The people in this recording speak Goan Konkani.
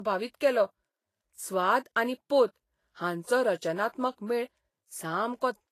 प्रभावीत केलो, स्वाद आनी पोत हांचो रचनात्मक मेळ सामको